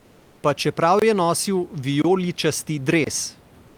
Pa čeprav je nosil vijoličasti dres!